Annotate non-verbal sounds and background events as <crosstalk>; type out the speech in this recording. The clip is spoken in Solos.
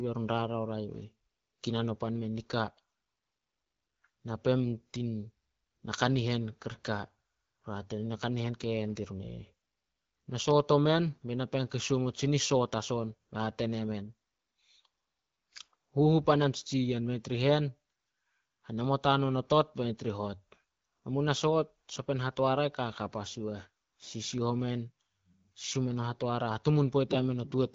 be run rarao oria yu ih." Kinan opan men nika, na pem tin na kanihen ri ka. <unintelligible> Na kanihen ke hehen dirun e ih. Me soot omen, bai napean keisuo i meo tsinih me soot as on. Be hate ne men, "Huhu panam tsi tsiyen be nit ri hen, hanamot hanon o to benit ri hot." Men mu na soot, sopen hatoara ka kap as yu eh. Sisiuh omen, sisiuh men o hatoara hatumun poit yamen a tuo